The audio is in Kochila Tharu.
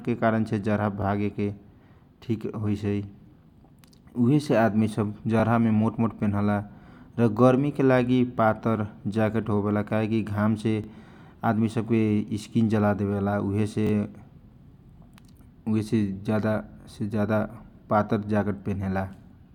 के कारण छे जार नलागेला उहे के कारण घे मोट ज्याकेट पेने जाला आ गर्मी के लागी आदमी सब पातल ज्याकेट होवेला काहे से गर्मी के कारण से इसकिन जाला देवेला उहे से ज्यादा से ज्यादा पातल ज्याकेट पेनेजाला ।